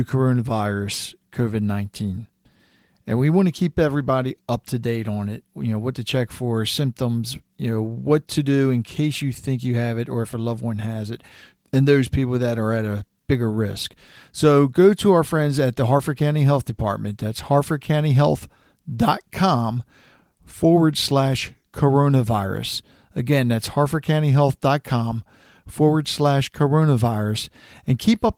coronavirus, COVID 19 and we want to keep everybody up to date on it. You know, what to check for, symptoms, you know, what to do in case you think you have it or if a loved one has it, and those people that are at a bigger risk. So go to our friends at the Harford County Health Department. That's harfordcountyhealth.com forward slash coronavirus. Again, that's harfordcountyhealth.com forward slash coronavirus and keep up